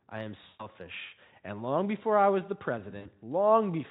I am selfish. And long before I was the president, long